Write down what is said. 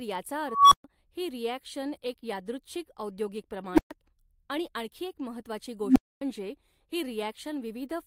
याचा ही रिॲक्शन एक यादृच्छिक औद्योगिक प्रमाणात आणि आणखी एक महत्वाची म्हणजे ही रिॲक्शन विविध